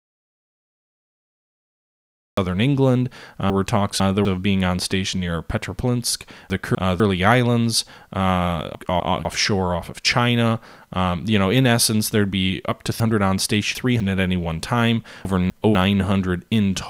southern England. Uh, there were talks of being on station near Petroplinsk, uh, the Kuril Islands islands uh, offshore off of China. Um, you know, in essence, there'd be up to 300 on station at any one time. Over 900 in